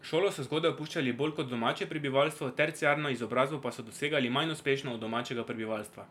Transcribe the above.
Šolo so zgodaj opuščali bolj kot domače prebivalstvo, terciarno izobrazbo pa so dosegali manj uspešno od domačega prebivalstva.